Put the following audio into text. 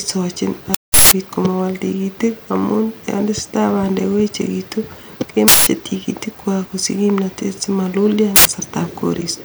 asikobiit kongwol tigitik amun yon tesetai bandek koechekitu kemoche tikitikwak kosich kimnotet simalulyo en kasartab koristo.